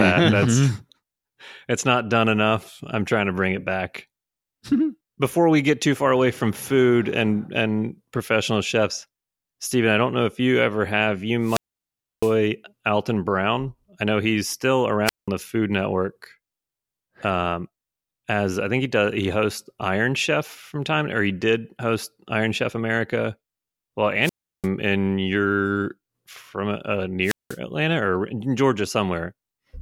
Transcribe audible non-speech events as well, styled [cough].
at. [laughs] That's mm-hmm. it's not done enough. I'm trying to bring it back. [laughs] Before we get too far away from food and and professional chefs, Stephen, I don't know if you ever have. You Alton Brown. I know he's still around the Food Network. Um, as I think he does, he hosts Iron Chef from time, or he did host Iron Chef America. Well, Andy's from in your from uh, near Atlanta or Georgia somewhere.